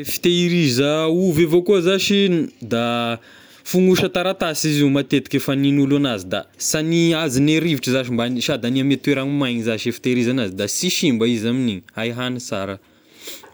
fitehiriza ovy avao koa zashy n- da fognosa taratasy izy io matetika fagnihin'olo anazy, da sy hania azon'ny rivotra zashy mba sady hania ame toerana maina zashy io fitehiriza azy, da sy simba izy amin'igny hay hanigna sara.